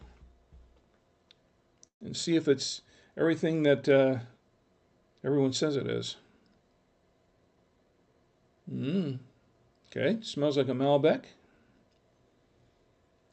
and see if it's everything that uh, everyone says it is. Mm. Okay, smells like a Malbec.